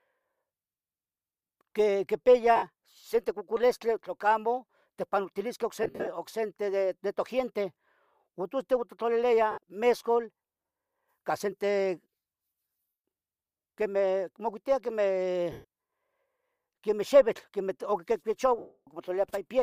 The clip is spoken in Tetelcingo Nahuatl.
que quepeya sinti coculestle. tlocamo tehpanoltilisque oc sente, oc sente, de, de toguienteh Oun tus tehuon totlaliyah mescol ca sente quemeh mocuitiya quemeh, quemeh xevitl, quemeh oc quicuechouah motlalilia ipa